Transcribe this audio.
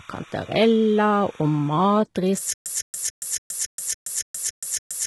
kantareller og matriske